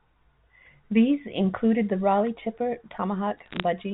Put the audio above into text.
These included the Raleigh Chipper, Tomahawk, Budgie